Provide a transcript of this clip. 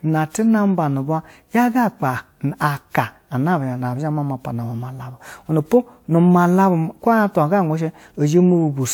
ati name nu ibwa yaga anka nana zha mama pana malabu wenepo ko atwa ungushi ma bi